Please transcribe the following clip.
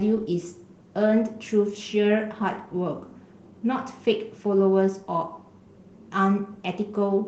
is earned through sheer hard work not fake followers or unethical